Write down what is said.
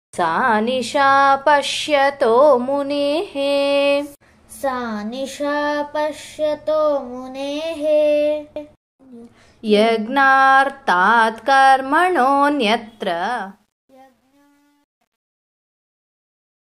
सा निशा पश्यतो मुनेः सा निशा पश्यतो मुनेः यज्ञार्तात् कर्मणोऽन्यत्र यज्ञार्थात् कर्मणोऽन्यत्र